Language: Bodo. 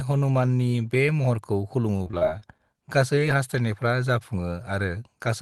हनुमाननि बे महरखौ खुलुमोब्ला गासै हास्थायनायफ्रा जाफुङो आरो गासै